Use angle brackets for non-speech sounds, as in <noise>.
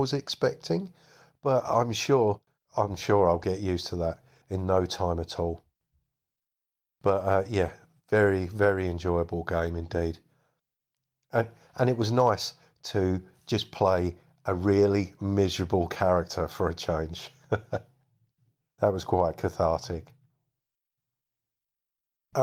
was expecting, but I'm sure I'm sure I'll get used to that in no time at all. But uh, yeah, very very enjoyable game indeed, and and it was nice to just play a really miserable character for a change. <laughs> that was quite cathartic.